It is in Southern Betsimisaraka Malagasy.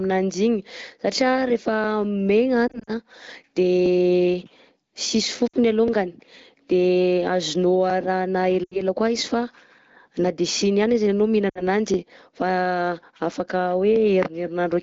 aminanjy igny satria rehefa megna hanina a de tsisy fofony alongany de azonao arahana elaela koà izy fa na de tsy niany aza anao miinana ananjy fa afaka hoe heriny herinandro